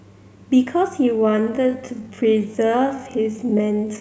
because he wanted to preserve his mental